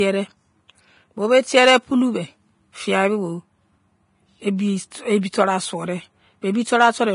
thedei. Bei tiedei pulu mei fiyai bi bo ebi toru-asuodei. Bei ebi toru asuodei